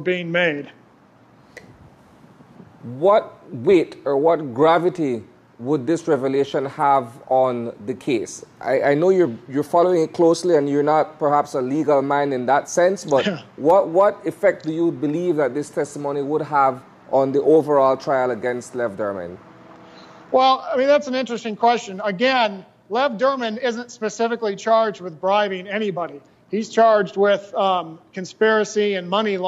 being made. What weight or what gravity would this revelation have on the case? I, I, know you're, you're following it closely and you're not perhaps a legal mind in that sense, but what, what effect do you believe that this testimony would have on the overall trial against Lev Dermen? Well, I mean, that's an interesting question. Again, Lev Dermen isn't specifically charged with bribing anybody. He's charged with um, conspiracy and money